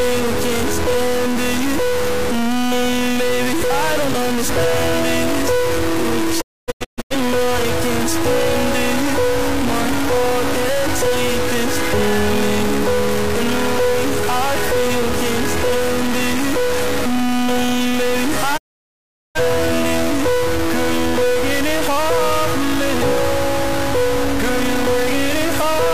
feel, can't stand it. Mm, baby, I don't understand this. You're changing, I can't stand it. My heart can't take this damage. understand it Girl, you're making it hard for me Girl, you're making it hard